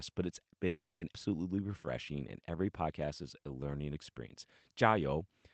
but it's been absolutely refreshing and every podcast is a learning experience. Jiao.